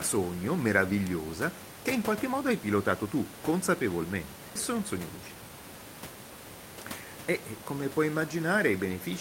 sogno meravigliosa che in qualche modo hai pilotato tu consapevolmente. questo è un sogno lucido. E come puoi immaginare i benefici